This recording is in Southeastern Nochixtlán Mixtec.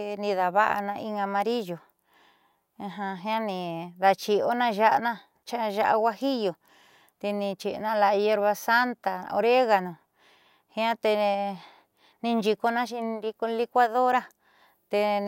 ni daava'ana in amarillo jiaanidaachiiana ya'ana ya'a huajillo teni xiina la'a hierbasanta, oregano jiate ninxiikonaxi ndi'i licuadora